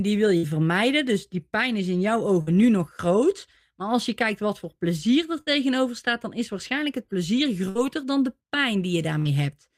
die wil je vermijden, dus die pijn is in jouw ogen nu nog groot als je kijkt wat voor plezier er tegenover staat, dan is waarschijnlijk het plezier groter dan de pijn die je daarmee hebt.